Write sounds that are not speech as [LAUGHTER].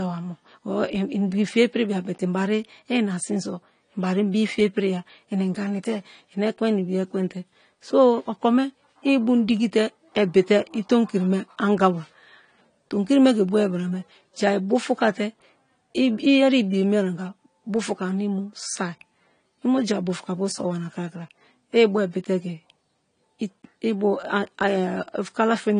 beba mo or i bii fiye ipiri bia but i bari i ina sin so i bari bii fiye ipiriya i inganite i ekwen na ibiye ekwen te so okoni i bu dikite ebite i tonkiri me anga ba tomi kiri me ke boe bra me jai bufuka te iyeri ibiye mie anga bufuka ani i mo soi i mu ja bufuka bo sowa na krakra i bu ebite ke [UNINTELLIGIBLE] kala feni